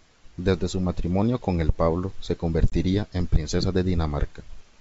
Desde su matrimonio con el Pablo se convertiría en princesa de Dinamarca.